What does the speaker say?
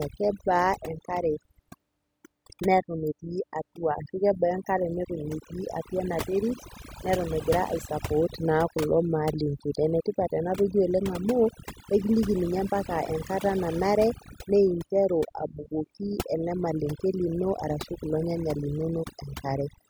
kebaa enkare neton etii atua, ashu kebaa enkare neton etii atua enaterit neton egira aii support naa kulo maalengen. Enetipat oleng enatoki amu ekiliki ninye ampaka enkata nanare ninteru abukoki ele malenge lino ashu kulo nyanya linonok enkare.